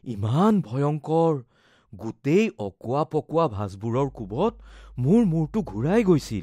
ইমান ভয়ংকৰ, গোটেই অকোৱা-পকোৱা ভাঁজবোৰৰ কোবত মোৰ মূৰটো ঘূৰাই গৈছিল।